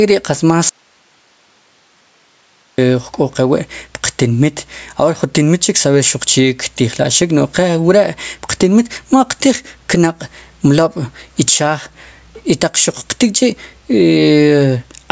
kri 'qatz más k'o qe wi' puqtinmiit haber jun tinmiit chik che ktijla'xik no'j ri qe wre' puq tinmiit knaq' mlob' ichaaj itaq xuq qtij k'chi'